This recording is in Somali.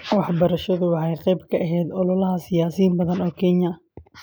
Waxbarashadu waxay qayb ka ahayd ololaha siyaasiyiin badan oo Kenya.